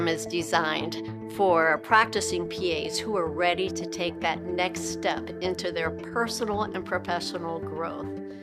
is designed for practicing PAs who are ready to take that next step into their personal and professional growth.